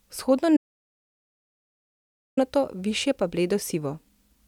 Vzhodno rožnato, višje pa bledo sivo.